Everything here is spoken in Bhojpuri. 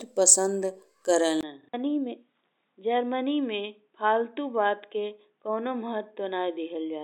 पसंद करेला। जर्मनी में फालतू बात के कवनो महत्व नहीं दिहल